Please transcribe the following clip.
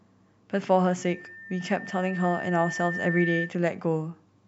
but for her sake we kept telling her and ourselves every day to let go